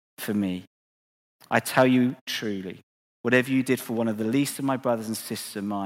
for me. I tell you truly, Whatever you did for one of the least of my brothers and sisters of mine,